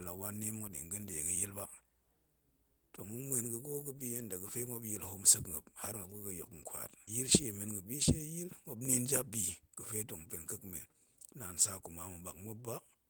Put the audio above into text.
la wan nie muk ɗin ya̱nɗe gayil ba, tong ma̱ muen ga̱gwo ga̱bi yen daga̱ fe muop ga̱ ga̱yok nkwat, ya̱a̱l shie men ga bishieyil muop nin jabbi gape tong pen kek men, naan sa kuma ma̱ɓak muop ba,